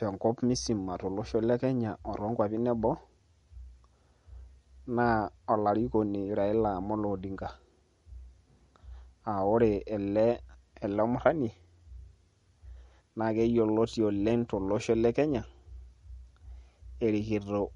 tenkop musima, tolosho le Kenya o tonkwapin eboo, na olarikoni Raila Amolo Odinga. Ah ore ele murrani, naa keyioloti oleng tolosho le Kenya, erikito